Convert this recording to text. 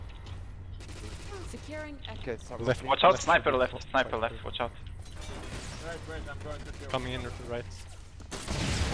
Securing okay, left. Watch out, left. sniper left, sniper left, watch out. Right, right, I'm going to Coming in right.